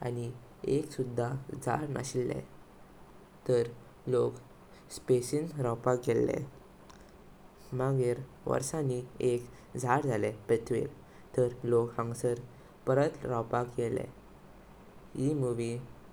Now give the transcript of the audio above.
आनी एक सुद्धा जाड नाशिले। तऱ लो़ग स््पासिन रांवपाक गेले। मागीर वार्सानिं एक जाड जाळे पृथ्वीवर तऱ लोक हांग्सार परत रांवपाक येले। ही मुवी